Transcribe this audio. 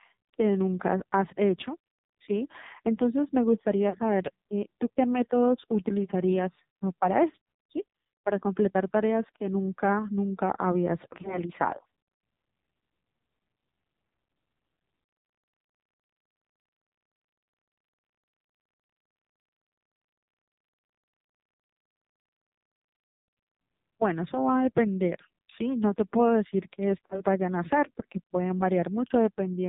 que nunca has hecho, ¿sí? Entonces, me gustaría saber, eh, ¿tú qué métodos utilizarías ah, para esto, ¿sí? Para completar tareas que nunca, nunca habías realizado. Bueno, eso va a depender, ¿sí? No te puedo decir que estas vayan a hacer porque pueden variar mucho dependiendo